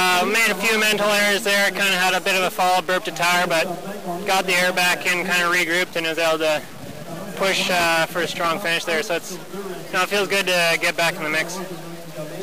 uh, made a few mental errors there. Kind of had a bit of a fall, burped a tire, but got the air back in, kind of regrouped, and was able to push uh, for a strong finish there. So it's, you know, it feels good to get back in the mix.